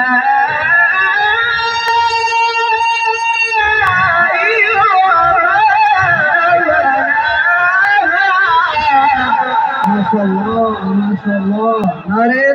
ماشاء اللہ ماشاء اللہ ارے